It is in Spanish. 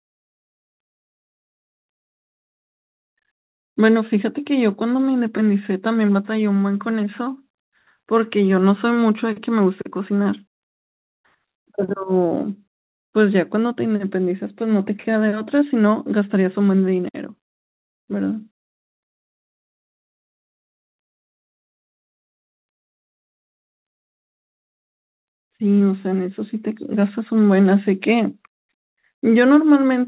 Bueno, fíjate que yo cuando me independicé también batallé un buen con eso, porque yo no soy mucho de que me guste cocinar, pero pues ya cuando te independizas, pues no te queda de otra, sino gastarías un buen de dinero, ¿verdad? Sí, o sea, en eso sí te gastas un buen, así que yo normalmente